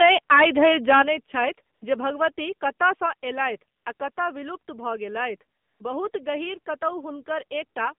नहि आइ धरि जनैत छथि जे भगवती कतयसँ एलथि आ कतय विलुप्त भऽ गेलथि, बहुत गहीर कतहुँ हुनकर एकटा